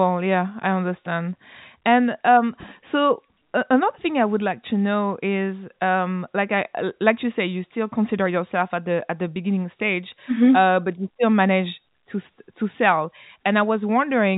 all, yeah, I understand. And um, so another thing I would like to know is, um, like I like you say, you still consider yourself at the at the beginning stage, mm-hmm. uh, but you still manage to to sell. And I was wondering,